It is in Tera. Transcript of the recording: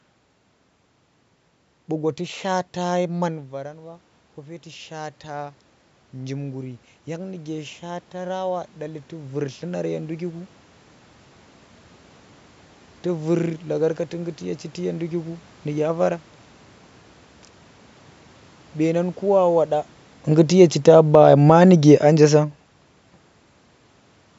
buu gwa tu shata man varan kope ku shaata njim ngguri yang nu ge shaataran wa ɗatli; tu vur dlunar ye ndukiku tu Vur dagargati ngguti ye chiti ye nduki nuke aa fara beenang ku wa woda nggut ye chita ba ma nuku anje sang.